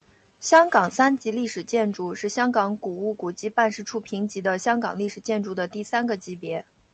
香港三级历史建筑是香港古物古迹办事处评级的香港历史建筑的第三个级别。